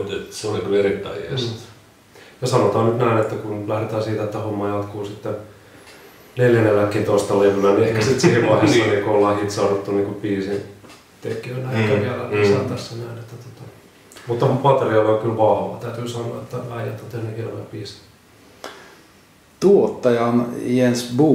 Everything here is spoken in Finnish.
että, että se oli kyllä erittäin jees. Mm. Ja sanotaan nyt näin, että kun lähdetään siitä, että homma jatkuu sitten neljännelläkin toista levyllä, niin ehkä sitten siinä vaiheessa, niin. niin. kun ollaan hitsauduttu niin kuin biisin tekijöinä, mm. ehkä vielä lisää niin mm. tässä näin. Että, tota. Mutta materiaali on kyllä vahva, täytyy sanoa, että äijät on tehnyt hirveä biisin tuottajan Jens